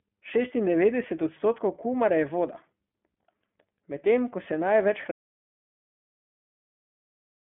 Šestindevetdeset odstotkov kumare je voda, medtem ko se največ